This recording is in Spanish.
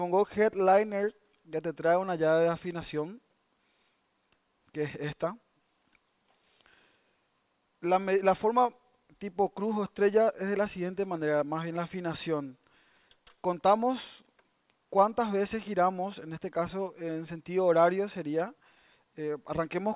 Mongo Headliner ya te trae una llave de afinación que es esta. La, la, forma tipo cruz o estrella es de la siguiente manera, más bien la afinación. Contamos cuántas veces giramos, en este caso en sentido horario sería, eh, arranquemos